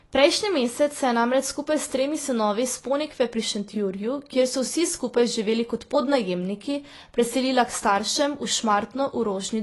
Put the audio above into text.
Prejšnji mesec se je namreč skupaj s tremi sinovi s Ponikve pri Šentjurju, kjer so vsi skupaj živeli kot podnajemniki, preselila k staršem v Šmartno v Rožni